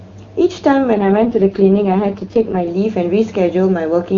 each time when I went to the clinic I had to take my leave and reschedule my working